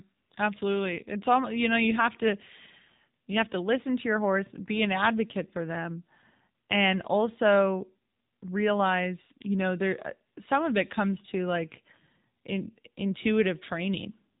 Absolutely. It's all you know, you have to you have to listen to your horse, be an advocate for them, and also realize, you know, there uh, some of it comes to like in intuitive training.